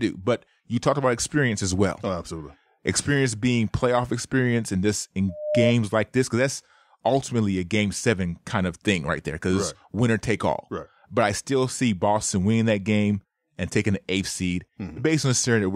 do. But you talked about experience as well. Oh, absolutely. Experience being playoff experience in this in games like this, because that's ultimately a game seven kind of thing right there, because right. winner take all. Right. But I still see Boston winning that game and taking the eighth seed mm-hmm. based on the scenario that